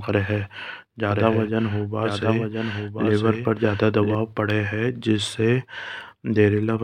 करे है। ज्यादा वजन होवा से लिवर पर दबाव पड़े है, जिससे जहरीला